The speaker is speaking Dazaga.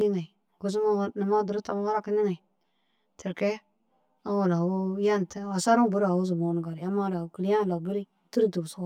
ŋa ye ini kisimoo nuwa duro ta furakintiŋa ye tike. Ôwolu au yanum tayi asaru bur awuzumono gali amma lau au kiliya lau buru tîri ntigisono